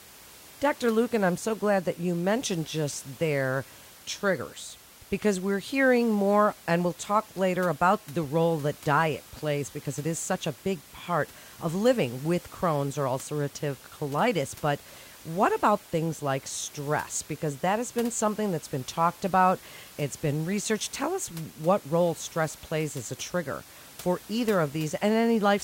Dr. Lukin, I'm so glad that you mentioned just their triggers because we're hearing more, and we'll talk later about the role that diet plays because it is such a big part of living with Crohn's or ulcerative colitis. But what about things like stress? Because that has been something that's been talked about, it's been researched. Tell us what role stress plays as a trigger for either of these and any lifestyle